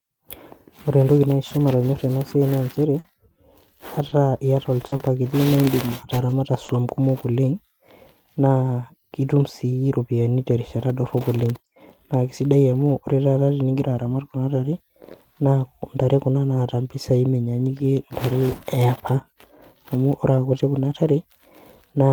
Ore entoki nanyor enasia na nchere qta iyata olchamba kiti nidim ataramata swan kumok oleng na kitum si ropiyani terishata kiti oleng amuore taata pingira aramat kuna tare na ntare kuna naata mpisai menyanyikie neapa amu ore aakuti kuna kare